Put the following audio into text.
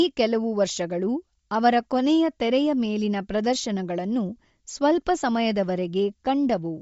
ಕೆಲವು ವರ್ಷಗಳು ಅವರ ಕೊನೆಯ ತೆರೆಯ-ಮೇಲಿನ ಪ್ರದರ್ಶನಗಳನ್ನು ಸ್ವಲ್ಪ ಸಮಯದವರೆಗೆ ಕಂಡವು.